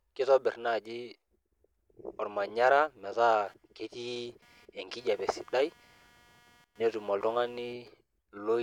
kitobir naji ormanyara metaa ketii enkijape sidai , netum oltungani iloipi